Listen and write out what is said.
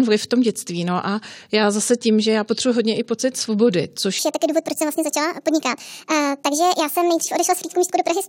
vliv v tom dětství. No a já zase tím, že já potřebuji hodně i pocit svobody, což je taky důvod, proč jsem vlastně začala podnikat. Uh, takže já jsem nejdřív odešla z Frýdku místku do Prahy